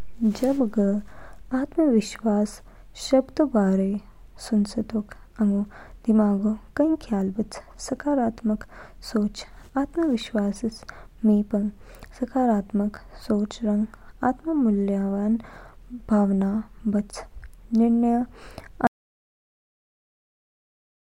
जब ग आत्मविश्वास शब्दो बारेऊ सुचेतोक, अंग दिमागऊ कई ख्याल बच। सकारात्मक सोच आत्मविश्वासी मी पंग सकारात्मक सोच रंग आत्म-मूल्यांकनऊ भावना बच। निर्णय आत्मविश्वासी